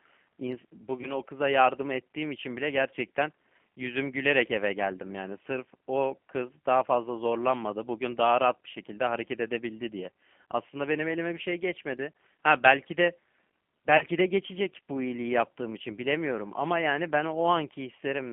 ins- bugün kıza yardım ettiğim için bile gerçekten yüzüm gülerek eve geldim. Yani sırf o kız daha fazla zorlanmadı. Bugün daha rahat bir şekilde hareket edebildi diye. Aslında benim elime bir şey geçmedi. Ha belki de Belki de geçecek bu iyiliği yaptığım için bilemiyorum. Ama yani ben o anki hislerimle